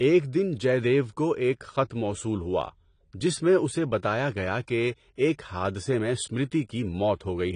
ایک دن جے دیو کو ایک خط موصول ہوا جس میں اسے بتایا گیا کہ ایک حادثے میں اسمرتی کی موت ہو گئی